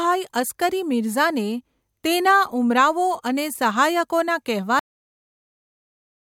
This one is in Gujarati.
ભાઈ અસ્કરી મિર્ઝાને તેના ઉમરાવો અને સહાયકોના કહેવાથી